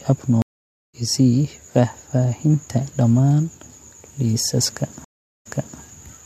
app note i sii faahfaahinta dhammaan liisaska